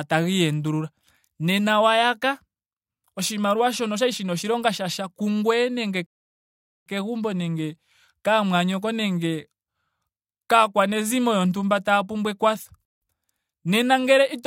taga iyendulula. Nena wa yaka. oshimaliwa shono okwali shina oshilonga shasha kungweye nenge kegumbo nenge kaamwanyoko nenge kaakwanezimo yontumba taya pumbwa ekwatho. Nena ngele